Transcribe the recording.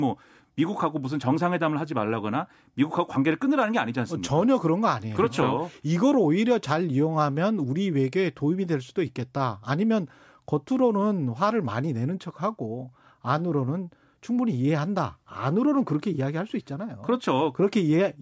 뭐 미국하고 무슨 정상회담을 하지 말라거나 미국하고 관계를 끊으라는 게 아니지 않습니까? 전혀 그런 거 아니에요. 그렇죠. 이걸 오히려 잘 이용하면 우리 외교에 도움이 될 수도 있겠다. 아니면 겉으로는 화를 많이 내는 척하고 안으로는 충분히 이해한다. 안으로는 그렇게 이야기할 수 있잖아요. 그렇죠. 그렇게 이해,